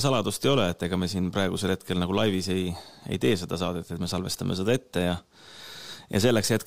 saladust ei ole, et ega me siin praegusel hetkel nagu laivis ei, ei tee seda saadet, et me salvestame seda ette ja ja selleks